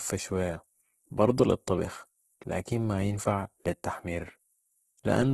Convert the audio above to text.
شوية برضو للطبخ لكن ما بينفع لالتحمير لانو